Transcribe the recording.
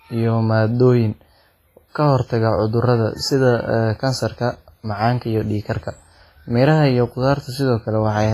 iyo maaddooyin ka hortaga cudurrada, sida kansarka, macaanka iyo dhiig-karka. Miraha iyo khudaartu sidoo kale waxay